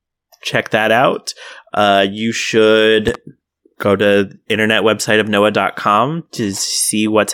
check that out. Uh, you should go to internet website of noah.com to see what's